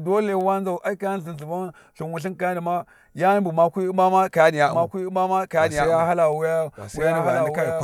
dole ma nzu nig kayani lthin subun lthin wulthin kayani ma yani bu ma kwi umma ma kayani ya ummau, va sai ya hala wuyani va ya ndaka ghi